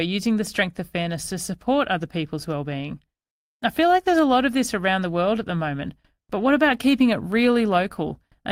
using the strength of fairness to support other people's well-being? I feel like there's a lot of this around the world at the moment, but what about keeping it really local